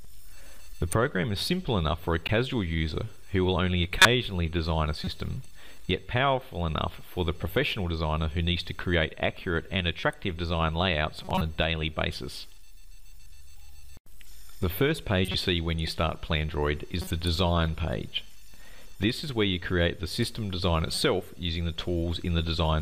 The program is simple enough for a casual user who will only occasionally design a system, yet powerful enough for the professional designer who needs to create accurate and attractive design layouts on a daily basis. The first page you see when you start Plandroid is the design page. This is where you create the system design itself using the tools in the design